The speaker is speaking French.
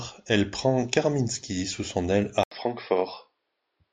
elle prend Karminski sous son aile à Francfort.